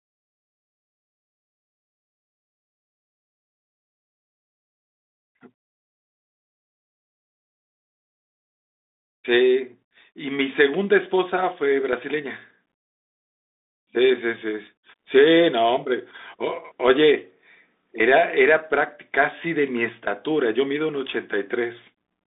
Sí. Y mi segunda esposa fue brasileña. Sí, sí, sí. Sí, no, hombre. O- oye. Era, era práct- casi de mi estatura, yo mido un 83.